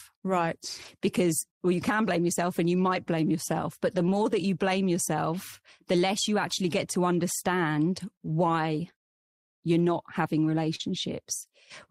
Right. Because, well, you can blame yourself and you might blame yourself, but the more that you blame yourself, the less you actually get to understand why you're not having relationships.